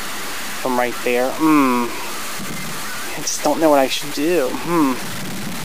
from right there. Hmm. I just don't know what I should do. Hmm.